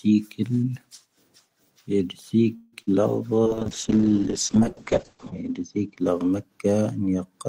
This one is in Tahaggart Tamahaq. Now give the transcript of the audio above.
ⵏⴻⵙⵉⴽⵉⵍ,. ⵏⴻⵙⵉⴽⵉⵍⴰⵡⴰⴰⵙ, ⵍⵉⵙⵎⴰⴽⴽⴰ, ⵏⴻⵙⵉⴽⵉⵍⴰⵡⴰ ⵎⴰⴽⴽⴰ, ⵏⵉⴰⵇⵇⴰⵜ,.